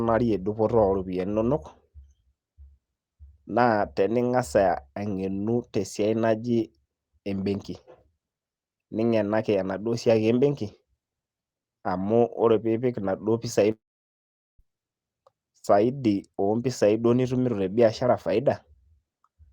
niponarie dupoto ooropiyiani inonok naa tening'as ang'enu te esiai naji ebenki ning'enaki enaduo siai ebenki amu ore piipik inaduo pisai saidi oompisai duo nitumito te biashara faida